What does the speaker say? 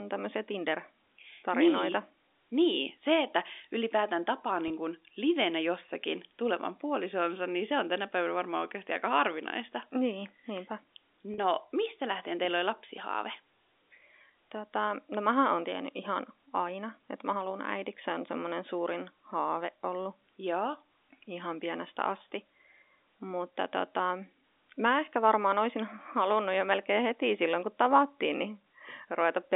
tämmöisiä Tinder-tarinoita. Niin. Niin, se, että ylipäätään tapaa niin kuin livenä jossakin tulevan puolisonsa, niin se on tänä päivänä varmaan oikeasti aika harvinaista. Niin, niinpä. No, mistä lähtien teillä oli lapsihaave? Tota, no mähän on tiennyt ihan aina, että mä haluan äidiksi. Se on semmoinen suurin haave ollut. Joo ihan pienestä asti. Mutta tota, mä ehkä varmaan olisin halunnut jo melkein heti silloin, kun tavattiin, niin ruveta